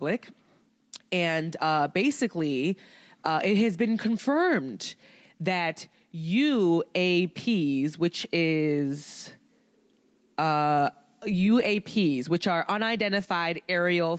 public. And uh, basically, uh, it has been confirmed that UAPs, which is UAPs, uh, which are unidentified aerial